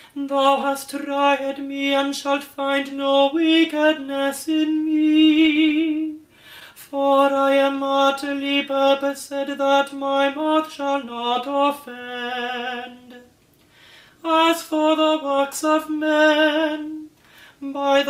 Thou hast tried me, and shalt find no wickedness in me. For I am utterly purposed that my mouth shall not offend. As for the works of men, by the words